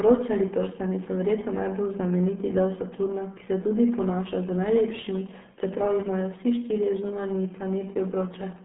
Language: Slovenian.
Obroči ali prstani so verjetno najbolj znameniti del Saturna, ki se tudi ponaša z najlepšimi, čeprav imajo vsi štirje zunanji planeti obroče.